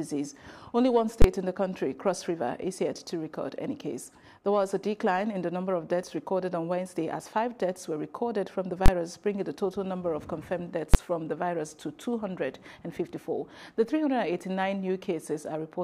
disease. Only one state in the country, Cross River, is yet to record any case. There was was a decline in the number of deaths recorded on Wednesday as five deaths were recorded from the virus, bringing the total number of confirmed deaths from the virus to 254. The 389 new cases are reported